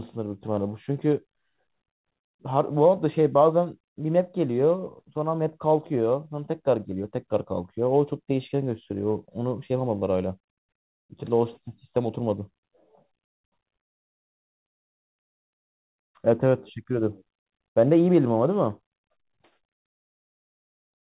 büyük ihtimalle bu. Çünkü Har- Valorant da şey bazen bir map geliyor sonra map kalkıyor sonra tekrar geliyor tekrar kalkıyor. O çok değişken gösteriyor. Onu şey yapamadılar hala. Bir türlü o sis- sistem oturmadı. Evet evet teşekkür ederim. Ben de iyi bildim ama değil mi?